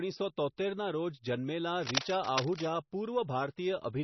ઓગણીસસો તોત્તેરના રોજ જન્મેલાં રિચા આહુજા પૂર્વ ભારતીય